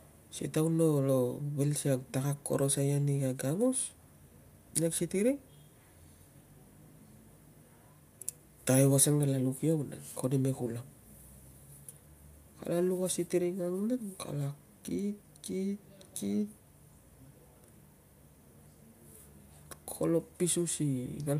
Si taun nolo bil si kag tak akorosai ni kag angus, ni kag sitiring, kala luk iau nang, konemekul ang. Kala luk a sitiring ang kala kit, kit, kit kolo pisu si